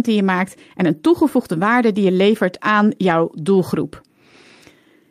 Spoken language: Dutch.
die je maakt en een toegevoegde waarde die je levert aan jouw doelgroep.